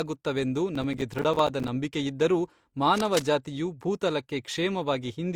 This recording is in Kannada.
ಹಾಳಾಗುತ್ತವೆಂದು ನಮಗೆ ದೃಢವಾದ ನಂಬಿಕೆಯಿದ್ದರೂ ಮಾನವ ಜಾತಿಯು ಭೂತಲಕ್ಕೆ ಕ್ಷೇಮವಾಗಿ